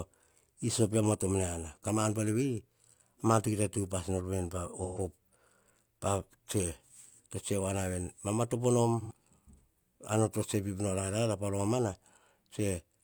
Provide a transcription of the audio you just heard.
iso pean tom naiana. Ka ma ar buar veri, to kita te upas na, pa. Opop pa tsoe. Tsoe voa na veni, mamatopo nom. Ar nor tsotsoe pip nora arara, tsoe,